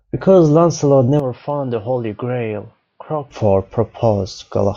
Because Launcelot never found the Holy Grail, Crockford proposed